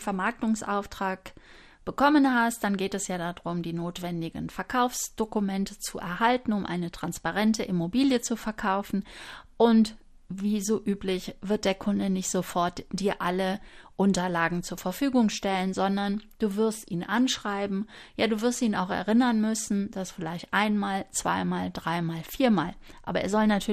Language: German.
Vermarktungsauftrag bekommen hast, dann geht es ja darum, die notwendigen Verkaufsdokumente zu erhalten, um eine transparente Immobilie zu verkaufen. Und wie so üblich wird der Kunde nicht sofort dir alle Unterlagen zur Verfügung stellen, sondern du wirst ihn anschreiben. Ja, du wirst ihn auch erinnern müssen, das vielleicht einmal, zweimal, dreimal, viermal. Aber er soll natürlich